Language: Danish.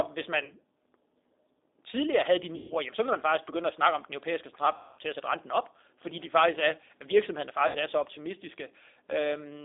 hvis man tidligere havde de niveauer, jamen så vil man faktisk begynde at snakke om, at den europæiske centralbank til at sætte renten op, fordi de faktisk er, virksomhederne faktisk er så optimistiske. Øhm,